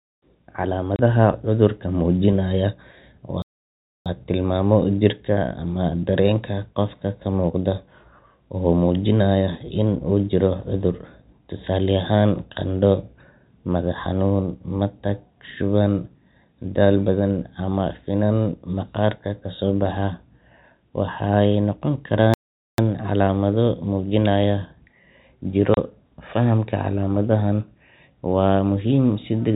Calamadaha cudurka muujinaya waa tilmaamo jirka ama dareenka qofka ka muuqda oo muujinaya in uu jiro cudur. Tusaale ahaan, qandho, madax xanuun, matag, shuban, daal badan ama finan maqaarka ka soo baxa waxay noqon karaan calaamado muujinaya jirro. Fahamka calaamadahan waa muhiim si